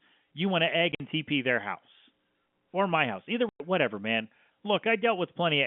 you want to egg and TP their house or my house. Either whatever, man. Look, I dealt with plenty of